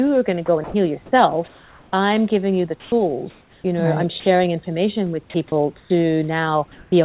are going to go and heal yourself. I'm giving you the tools. You know, right. I'm sharing information with people to now be